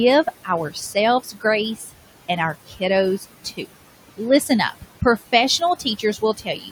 Give ourselves grace and our kiddos too. Listen up. Professional teachers will tell you